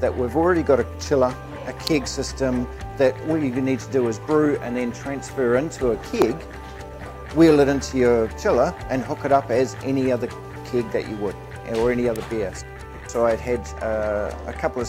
that we've already got a chiller, a keg system, that all you need to do is brew and then transfer into a keg, wheel it into your chiller, and hook it up as any other keg that you would, or any other beer. So I'd had uh, a couple of